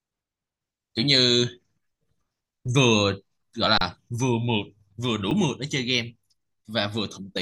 kiểu như vừa gọi là vừa mượt vừa đủ mượt để chơi game và vừa thuận